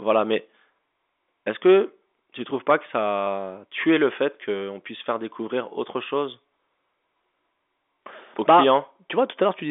Voilà, mais est-ce que tu ne trouves pas que ça a tué le fait qu'on puisse faire découvrir autre chose aux bah, clients Tu vois, tout à l'heure tu